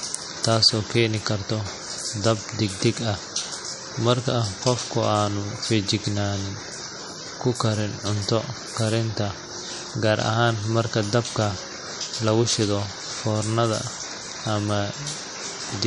taasoo keeni karta dab degdeg ah. Marka qofku aanu feejignaan ku karin cunto karinta, gaar ahaan marka dabka lagu shido foornada ama